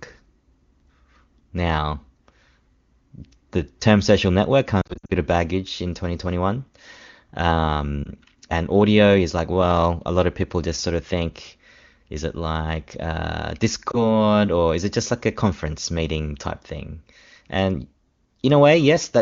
Now, the term social network comes with a bit of baggage in 2021. Um, and audio is like, well, a lot of people just sort of think, is it like uh, Discord or is it just like a conference meeting type thing? And in a way, yes,